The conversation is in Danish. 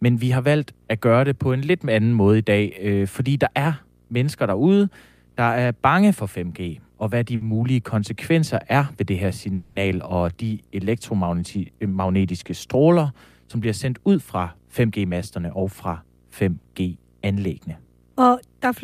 Men vi har valgt at gøre det på en lidt anden måde i dag, øh, fordi der er mennesker derude, der er bange for 5G, og hvad de mulige konsekvenser er ved det her signal og de elektromagnetiske stråler, som bliver sendt ud fra 5G-masterne og fra 5G-anlæggene. Og der